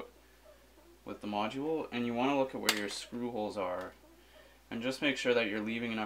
with the module and you want to look at where your screw holes are and just make sure that you're leaving enough